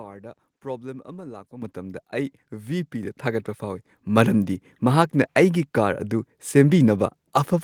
Card problem ꯑꯃ ꯂꯥꯛꯄ ꯃꯇꯝꯗ, ꯑꯩ ꯚꯤ. ꯄꯤ. ꯗ ꯊꯥꯒꯠꯄ ꯐꯥꯎꯏ ꯃꯔꯝꯗꯤ ꯃꯍꯥꯛꯅ ꯑꯩꯒꯤ ꯀꯥꯔ ꯑꯗꯨ ꯁꯦꯝꯕꯤꯅꯕ ꯑꯐꯕ